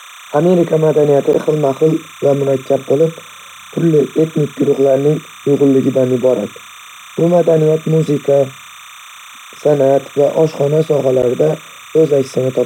Amerika madaniyati xilma-xil va murakkab bo'lib, turli etnik guruhlarning uyg'unligidan iborat. Bu madaniyat musiqa, san'at va oshxona sohalarida o'z aksini